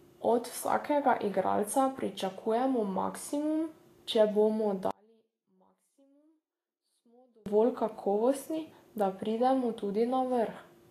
Od vsakega igralca pričakujemo maksimum, če bomo dali maksimum, smo dovolj kakovostni, da pridemo tudi na vrh.